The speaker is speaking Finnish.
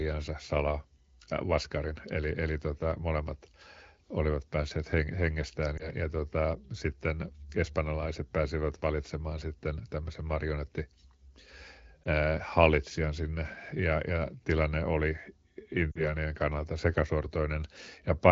sala Vaskarin, eli, eli tota, molemmat olivat päässeet hengestään ja tota, sitten espanjalaiset pääsivät valitsemaan sitten tämmöisen marionetti Äh, hallitsijan sinne ja, ja tilanne oli intiaanien kannalta sekasortoinen. Ja